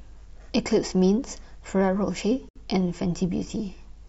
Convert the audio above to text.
Eclipse Mints Ferrero Rocher and Fenty Beauty